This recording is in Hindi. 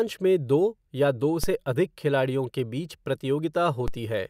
में दो या दो से अधिक खिलाड़ियों के बीच प्रतियोगिता होती है।